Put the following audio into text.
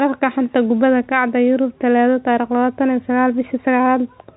Wararka xanta kubada cagta Yurub Talaado 29.09.2020: Sancho, James, Aarons,